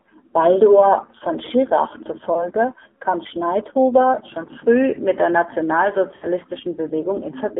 Baldur von Schirach zufolge kam Schneidhuber schon früh mit der nationalsozialistischen Bewegung in